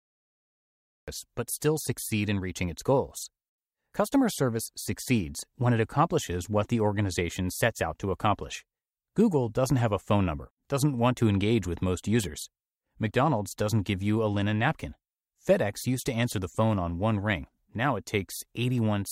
nothing service, but still succeed in reaching its goals. Customer service succeeds when it accomplishes what the organization sets out to accomplish. Google doesn't have a phone number, doesn't want to engage with most users. McDonald's doesn't give you a linen napkin. FedEx used to answer the phone on one ring, now it takes 81